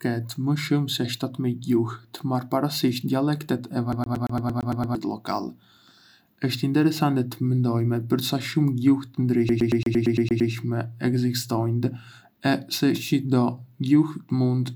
ketë më shumë se shtat-mil gjuhë, të marrë parasysh dialektet e variantet lokale. Është interesante të mendojmë për sa shumë gjuhë të ndryshme ekzistojndë e se si çdo gjuhë mund